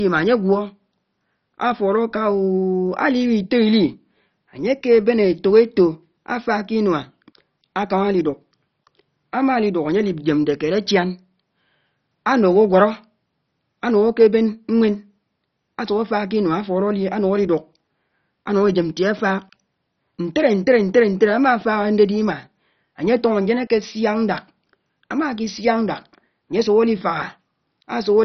imaa ányè gwó áfurò ákaa o á li bò itò idi ányè ákè bén éfòk étò áfák k’inuá ákámá li duk, ámá li lùk ányè ákè jèm ndi kéd áchián ánuk áwọrọ ánuk ákè bén nwén ásùk áfák ke inúa áfulọ adi ánuñ á li dùk ánùk ájem ntiè àfàk ntèdè, ntèdè, ntèdè, ntèdè ámáfák ándèdè imaa ányè tóñó ndién ákè siák ndák, ámá kisuák ndák ányè suk ádi fághá ásùk